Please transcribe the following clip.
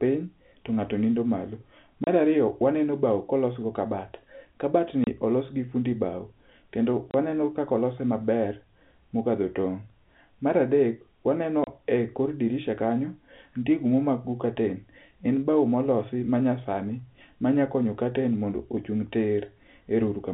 piny, to ng'ato nindo malo. Mar ariyo, waneno bao kolos go kabat, kabat ni olos gi fundi bao kendo waneno kaka olose maber mokadho tong'. Mar adek, waneno ekor dirisha kanyo, waneno gima omak go curtain. En bao molosi manyasani manyakonyo [cs6 curtain mondo ochung' tir. Erouru